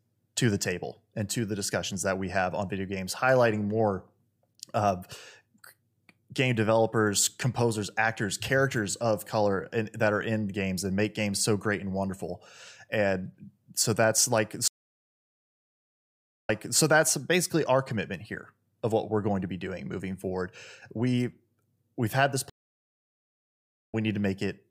to the table and to the discussions that we have on video games, highlighting more uh, game developers, composers, actors, characters of color in, that are in games and make games so great and wonderful. And so that's like so that's basically our commitment here of what we're going to be doing moving forward. We we've had this we need to make it